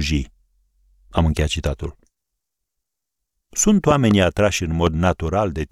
Am încheiat citatul. Sunt oamenii atrași în mod natural de